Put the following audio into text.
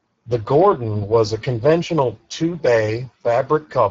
The Gordon was a conventional two-bay fabric-covered